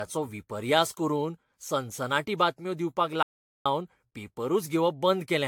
विपर्यास करून सनसनाटी बातम्यो दिवपाक लागतसावन पेपरूच घेवप बंद केलें